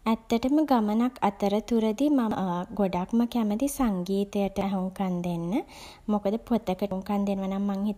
ඇත්තටම ගමනක් අතරතුරදී මම ගොඩක්ම කැමති සංගීතයට ඇහුම් කන් දෙන්න. මොකද පොතකට ඇහුම් කන් දෙනව නම් මං